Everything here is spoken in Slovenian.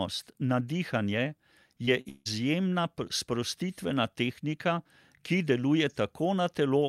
na dihanje je izjemna sprostitvena tehnika, ki deluje tako na telo